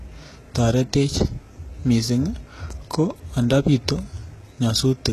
toretech mising ko ando bitu nyasutik